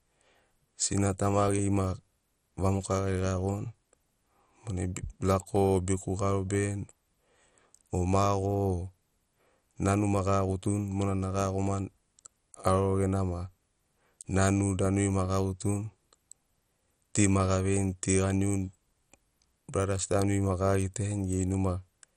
sina tama geri ma geri vamoka gari gaiagoni monai lako o biku garoberini o mago o nanu ma gagutuni monana gaiagomani aroro gena maki nanu danuri ma gagutuni ti ma gaveini ti ganiuni bradas danuri ma gagitarini. Geri numa